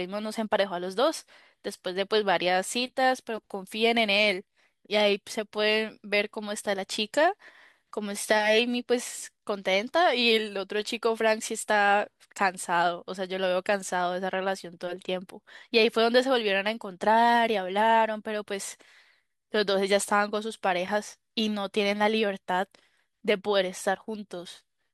nos emparejó a los dos después de pues varias citas, pero confíen en él y ahí se puede ver cómo está la chica, cómo está Amy pues contenta y el otro chico Frank sí está cansado, o sea, yo lo veo cansado de esa relación todo el tiempo. Y ahí fue donde se volvieron a encontrar y hablaron, pero pues los dos ya estaban con sus parejas y no tienen la libertad de poder estar juntos,